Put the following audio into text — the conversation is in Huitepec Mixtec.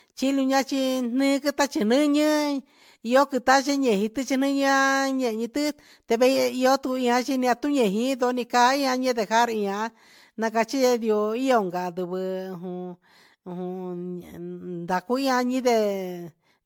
chinu a chi ni quita chi nii ihin ti quiti yehe iyo tu tundoho ni caa ihya ni dejar ihya nacahi yee tio ti iyo ca ndivɨ ndacu iha ni ndee